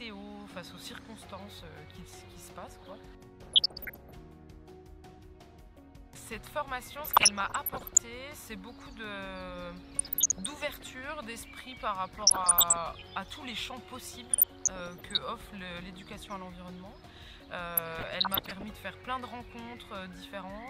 face aux circonstances qui, se passent. Cette formation, ce qu'elle m'a apporté, c'est beaucoup d'ouverture d'esprit par rapport à tous les champs possibles euh, que offre l'éducation à l'environnement. Euh, elle m'a permis de faire plein de rencontres euh, différentes